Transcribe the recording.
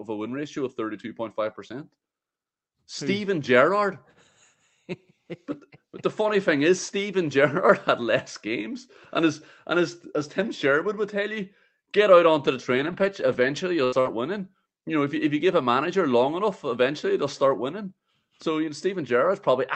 with a win ratio of 32.5%? Steven Gerrard. but but the funny thing is Steven Gerrard had less games and as and as as Tim Sherwood would tell you, get out onto the training pitch, eventually you'll start winning. You know, if you, if you give a manager long enough, eventually they'll start winning. So you know, Stephen probably